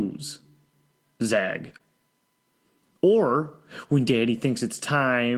lose. Zag. Or when Daddy thinks it's time